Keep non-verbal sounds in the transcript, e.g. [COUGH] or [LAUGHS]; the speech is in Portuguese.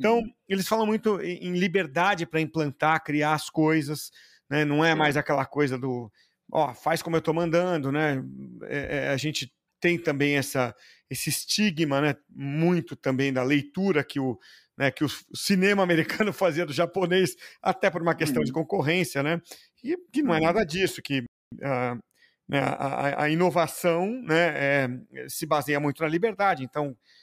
Então, Sim. Uhum. eles falam muito em liberdade para implantar, criar as coisas, né? Não é Sim. mais aquela coisa do, ó, faz como eu estou mandando, né? É, é, a gente tem também essa, esse estigma, né? Muito também da leitura que o, né, que o cinema americano [LAUGHS] fazia do japonês, até por uma questão de uhum. concorrência, né? E que não é uhum. nada disso, que. Uh, né, a, a, a inovação né, é, se baseia muito na liberdade, então